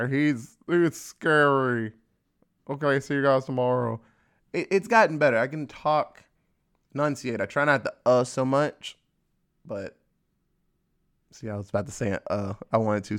he's it's scary. Okay, see you guys tomorrow. It, it's gotten better. I can talk, enunciate. I try not to uh so much, but see, I was about to say uh. I wanted to